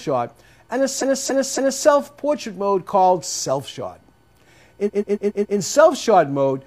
shot, and a self-portrait mode called self-shot. In self-shot mode,